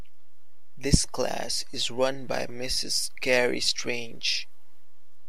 This class is run by Mrs. Cari Strange.